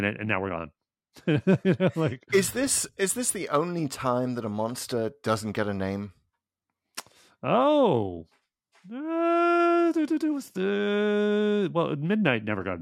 minute, and now we're gone. like, is this is this the only time that a monster doesn't get a name? Oh. Uh, the well midnight never got a